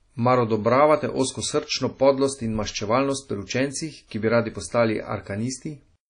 Mar odobravate ozkosrčno podlost in maščevalnost pri učencih, ki bi radi postali arkanisti?